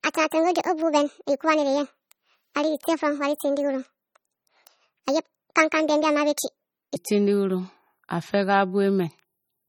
atciring- atciring o-juo, o-buu ben ne ki kwu baned eyen, ba- ri ditci- firmg wa ditce ndi kiran. A-yip kangkang. Biem mbi a-muu a-ba e-chi ditce ndi kirun. a-fe ke abuo emen.